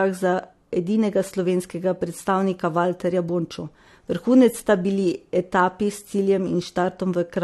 za edinega slovenskega predstavnika Valterja Bončo, vrhunec sta bili etapi s ciljem in štartom v